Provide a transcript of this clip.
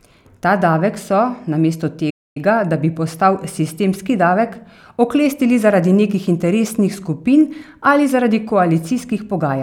Ta davek so, namesto tega, da bi postal sistemski davek, oklestili zaradi nekih interesnih skupin ali zaradi koalicijskih pogajanj.